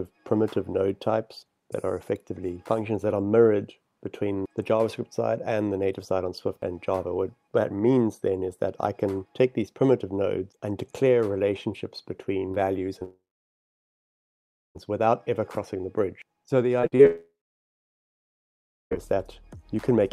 of primitive node types that are effectively functions that are mirrored between the JavaScript side and the native side on Swift and Java. What that means then is that I can take these primitive nodes and declare relationships between values and without ever crossing the bridge. So the idea is that you can make